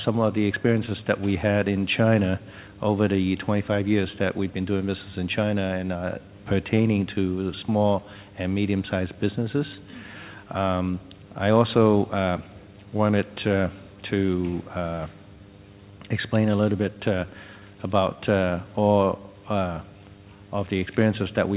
some of the experiences that we had in China over the 25 years that we've been doing business in China and uh, pertaining to small and medium-sized businesses. Um, I also uh, wanted to, to uh, explain a little bit uh, about uh, all uh, of the experiences that we